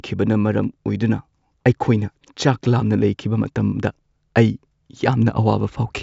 ꯄꯤꯈꯤꯕꯅ ꯃꯔꯝ ꯑꯣꯏꯗꯨꯅ ꯑꯩꯈꯣꯏꯅ ꯆꯥꯛ ꯂꯥꯝꯅ ꯂꯩꯈꯤꯕ ꯃꯇꯝꯗ ꯑꯩ ꯌꯥꯝꯅ ꯑꯋꯥꯕ ꯐꯥꯎꯈꯤ꯫